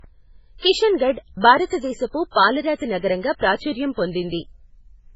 కిషన్గఢ్ భారతదేశపు పాలరాతి నగరంగా ప్రాచుర్యం పొందింది.